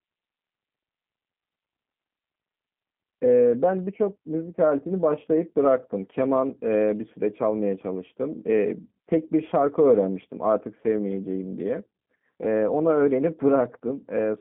Ee, ben birçok müzik aletini başlayıp bıraktım. Keman e, bir süre çalmaya çalıştım. Ee, tek bir şarkı öğrenmiştim artık sevmeyeceğim diye. Ee, onu öğrenip bıraktım. Ee,